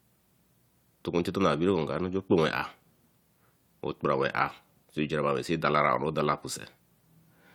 ekun intito bah weeru ju kpenwa aah o kpenrenwen anh see jurinulan dalara eon dalara cusen